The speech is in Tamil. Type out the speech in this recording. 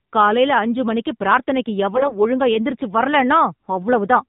காலைல அஞ்சு மணி பிரார்த்தனைக்கு எவளும் ஒழுங்கா எந்திரிச்சு வரலன்னா அவ்ளவுதான்.